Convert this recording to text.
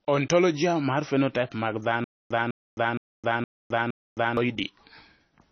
Ontologia mar phenotype mag dhano Triploidy.